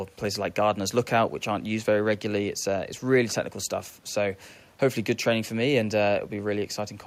places like Gardener's Lookout, which aren't used very regularly, it's uh, it's really technical stuff. So hopefully, good training for me, and uh, it'll be a really exciting